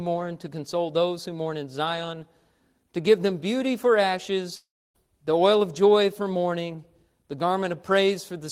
mourn, to console those who mourn in Zion, to give them beauty for ashes, the oil of joy for mourning the garment of praise for the